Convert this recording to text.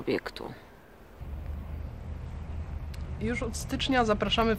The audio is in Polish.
obiektu. Już od stycznia zapraszamy